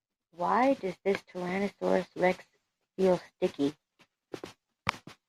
Why does this tyrannosaurus rex feel sticky?